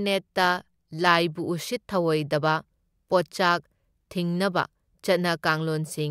ꯏꯟꯇꯔꯅꯦꯠꯇ ꯂꯥꯏꯕꯨ ꯎꯁꯤꯠ ꯊꯑꯣꯏꯗꯕ ꯄꯣꯠꯆꯥꯛ ꯊꯤꯡꯅꯕ ꯆꯠꯅ ꯀꯥꯡꯂꯣꯟꯁꯤꯡ